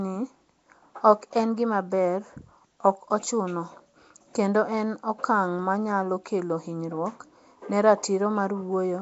ni "ok en gima ber, ok ochuno, kendo en okang ' manyalo kelo hinyruok ne ratiro mar wuoyo